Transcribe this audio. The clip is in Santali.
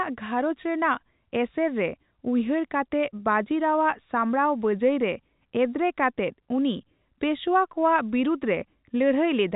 ᱜᱷᱟᱨᱚᱸᱡᱽ ᱨᱮᱱᱟᱜ ᱮᱥᱮᱨ ᱨᱮ ᱩᱭᱦᱟᱹᱨ ᱠᱟᱛᱮᱫ ᱵᱟᱹᱡᱤ ᱨᱟᱣᱟᱜ ᱥᱟᱢᱵᱽᱲᱟᱣ ᱵᱟᱹᱡᱟᱹᱭ ᱨᱮ ᱮᱫᱨᱮ ᱠᱟᱛᱮᱫ ᱩᱱᱤ ᱯᱮᱥᱳᱣᱟ ᱠᱚᱣᱟᱜ ᱵᱤᱨᱩᱽ ᱨᱮ ᱞᱟᱹᱲᱦᱟᱹᱭ ᱞᱮᱫᱟᱭ